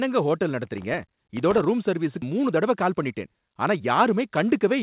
என்னங்க ஹோட்டல் நடத்துறீங்க? இதோட ரூம் சர்வீஸுக்கு மூணு தடவ கால் பண்ணிட்டேன், ஆனா யாருமே கண்டுக்கவே